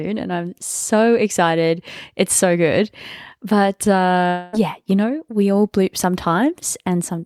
soon, and I'm so excited. It's so good. But uh, yeah, you know, we all bloop sometimes, and some